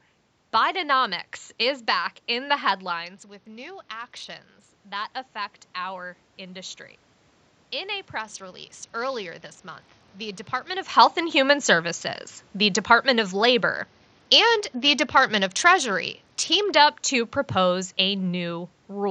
Bidenomics is back in the headlines with new actions that affect our industry. In a press release earlier this month, the Department of Health and Human Services, the Department of Labor, and the Department of Treasury teamed up to propose a new